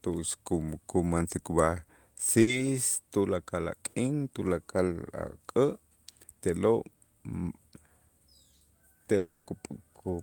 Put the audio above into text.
tu'ux ku- kumansik ub'aj siis tulakal a k'in, tulakal ak'ä' te'lo' te'lo' kup-